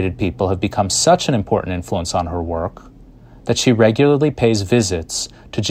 people have become such an important influence on her work that she regularly pays visits to